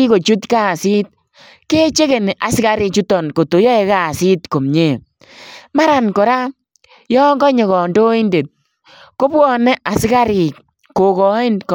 kikochuut kazit kechekeni askariik chutoon ngoot ko yae kazit komyei maran kora yaan kanyoo kandoindet kobuane askariik kogain